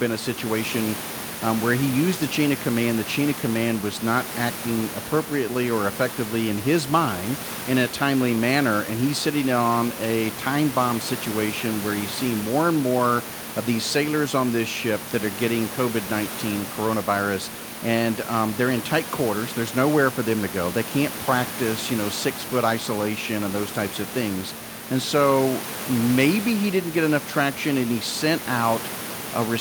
been a situation um, where he used the chain of command. The chain of command was not acting appropriately or effectively in his mind in a timely manner, and he's sitting on a time bomb situation situation where he's seeing more and more of these sailors on this ship that are getting COVID 19 coronavirus and um, they're in tight quarters. There's nowhere for them to go. They can't practice, you know, six foot isolation and those types of things. And so maybe he didn't get enough traction and he sent out a